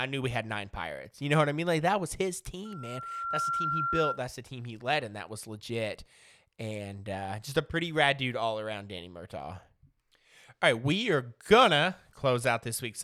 I knew we had nine pirates. You know what I mean? Like that was his team, man. That's the team he built. That's the team he led, and that was legit and uh, just a pretty rad dude all around, Danny Murtaugh. All right, we are gonna close out this week's